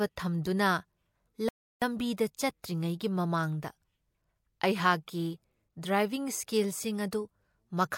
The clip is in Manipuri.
ꯊꯝꯗꯨꯅ ꯂꯝꯕꯤꯗ ꯆꯠꯇ꯭ꯔꯤꯉꯩꯒꯤ ꯃꯃꯥꯡꯗ ꯑꯩꯍꯥꯛꯀꯤ ꯗ꯭ꯔꯥꯏꯚꯤꯡ ꯁ꯭ꯀꯤꯜꯁꯤꯡ ꯑꯗꯨ ꯃꯈꯥ